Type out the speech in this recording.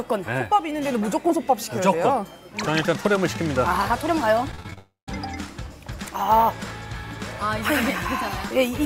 무조건. 네. 솥밥이 있는데도 무조건 솥밥 시켜야 무조건. 돼요? 저는 일단 토렴을 시킵니다. 아, 토렴 가요? 아, 아 이거 아 예,